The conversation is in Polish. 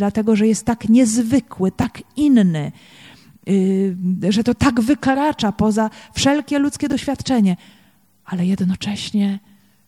dlatego że jest tak niezwykły, tak inny, y, że to tak wykracza poza wszelkie ludzkie doświadczenie, ale jednocześnie